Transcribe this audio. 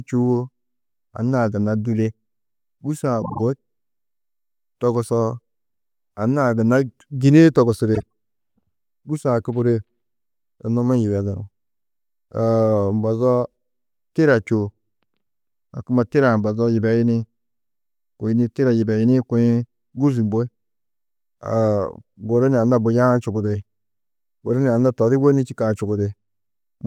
čûwo, anna-ã gunna dûle, gûrs-ã bui togusoo anna-ã gunna gînee togusudi, gûrs-ã kôbore, numi-ĩ mbozoo tira čûo, hakumma tira-ã mbozoo yibeyini, kôi nû tira yibeyinĩ kuĩ gûrs bui, guru ni anna buya-ã čubudi, guru ni anna to di wônnu čîkã čubudi,